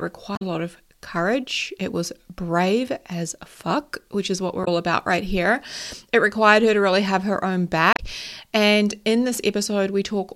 required lot of courage. It was brave as fuck, which is what we're all about right here. It required her to really have her own back. And in this episode, we talk